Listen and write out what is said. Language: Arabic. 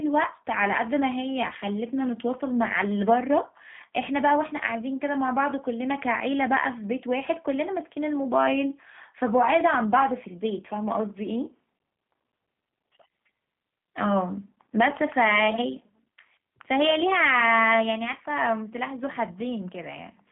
الوقت على قد ما هي خلتنا نتواصل مع اللي بره احنا بقى واحنا قاعدين كده مع بعض كلنا كعيلة بقى في بيت واحد كلنا ماسكين الموبايل فبعاد عن بعض في البيت فاهمة قصدي ايه اه بس فهي فهي ليها يعني عارفة سلاح ذو حدين كده يعني